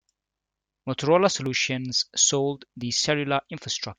Motorola Solutions sold the cellular infrastructure